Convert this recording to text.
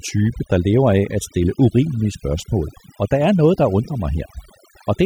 type, der lever af at stille urimelige spørgsmål. Og der er noget, der undrer mig her. Og det